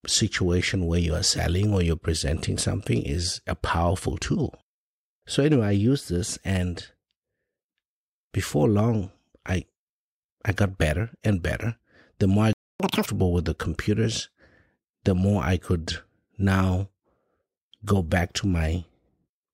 situation where you are selling or you're presenting something is a powerful tool. So anyway, I used this and before long I I got better and better. The more I got comfortable with the computers, the more I could now go back to my